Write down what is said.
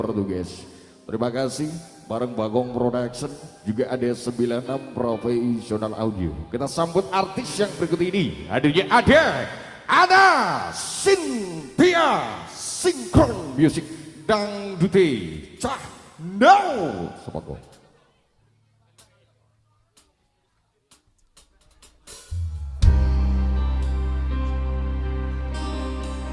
bertugas. Terima kasih bareng Bagong Production juga ada 96 Profesional Audio. Kita sambut artis yang berikut ini. Hadirnya ada Ana Cynthia sinkron music dangdute cah now semoga